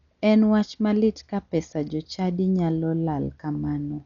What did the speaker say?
En wach malit ka pesa jochadi nyalo lal kamano.